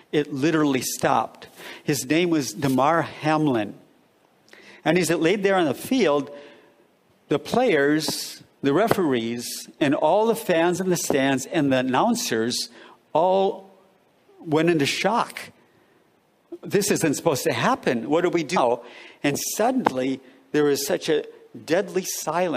It literally stopped. His name was Damar Hamlin. And as it laid there on the field, the players, the referees, and all the fans in the stands and the announcers all went into shock. This isn't supposed to happen. What do we do now? And suddenly, there was such a deadly silence